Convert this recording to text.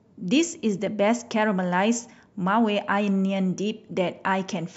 this is the best Caramelized Maui Onion Dip that I can